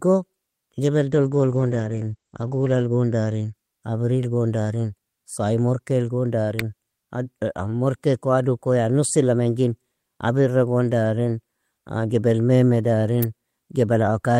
Jebel Dolgol gon darin, agulal gon darin, abril gon darin, sai morkel gon darin, Ad_Morke ko adu ko yan nusila manjin, abirra gon darin, Jebel maeme darin, Jebel ukasha